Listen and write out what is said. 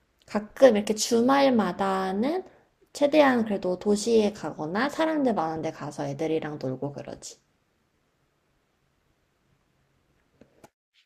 가끔 이렇게 주말마다는 최대한 그래도 도시에 가거나 사람들 많은 데 가서 애들이랑 놀고 그러지.